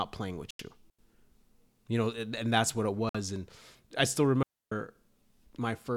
not playing with you. You know, and, and that's what it was. And I still remember my